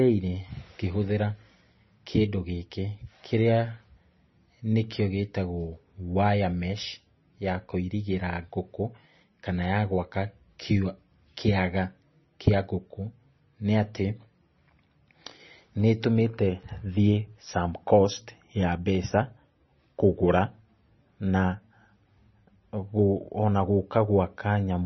ngereire ngĩhũthĩra kĩndũ gĩkĩ, kĩrĩa nĩkĩo gĩtagwo wiremesh ya kũirigĩra ngũkũ, kana ya gwaka kiugũ kĩaga kĩa ngũkũ nĩ atĩ ,nĩ ĩtũmĩte thiĩ some cost ya mbeca kũgũra, na ona gũka gwaka nyamũ